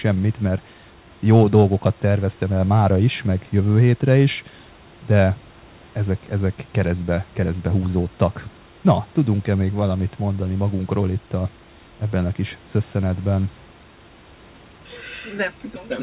semmit, mert jó dolgokat terveztem el mára is, meg jövő hétre is, de ezek, ezek keresztbe, keresztbe húzódtak. Na, tudunk-e még valamit mondani magunkról itt a, ebben a kis szösszenetben? Nem tudom. Nem